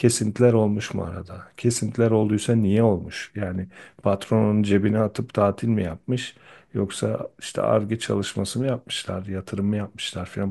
Kesintiler olmuş mu arada? Kesintiler olduysa niye olmuş? Yani patronun cebine atıp tatil mi yapmış? Yoksa işte Ar-Ge çalışması mı yapmışlar, yatırım mı yapmışlar falan.